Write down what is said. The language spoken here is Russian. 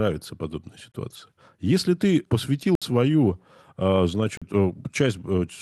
нравиться подобная ситуация? Если ты посвятил свою, э, значит, э, часть,